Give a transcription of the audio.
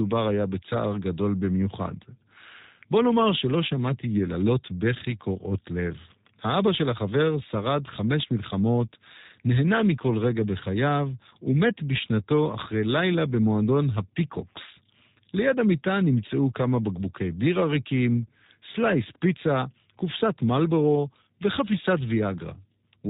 מדובר היה בצער גדול במיוחד. בוא נאמר שלא שמעתי יללות בכי קורעות לב. האבא של החבר שרד חמש מלחמות, נהנה מכל רגע בחייו, ומת בשנתו אחרי לילה במועדון הפיקוקס. ליד המיטה נמצאו כמה בקבוקי בירה ריקים, סלייס פיצה, קופסת מלברו וחפיסת ויאגרה. הוא